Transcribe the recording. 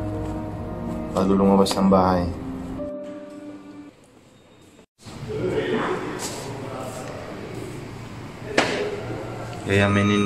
Bago lumabas ng bahay. Kaya menin